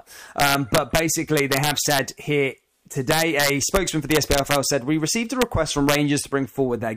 Um, but basically, they have said here Today, a spokesman for the SPFL said, We received a request from Rangers to bring forward their